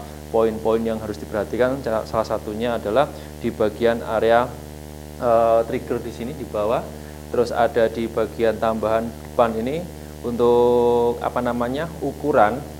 poin-poin yang harus diperhatikan. Salah satunya adalah di bagian area eh, trigger di sini di bawah, terus ada di bagian tambahan depan ini untuk apa namanya ukuran